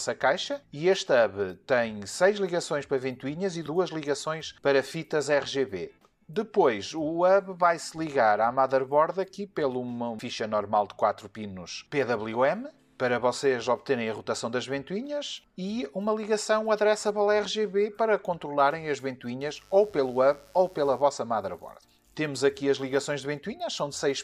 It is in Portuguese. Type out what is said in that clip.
caixa e este hub tem 6 ligações para ventoinhas e duas ligações para fitas RGB. Depois, o hub vai se ligar à motherboard aqui pela uma ficha normal de 4 pinos PWM para vocês obterem a rotação das ventoinhas e uma ligação addressable RGB para controlarem as ventoinhas ou pelo hub ou pela vossa motherboard. Temos aqui as ligações de ventoinhas, são de 6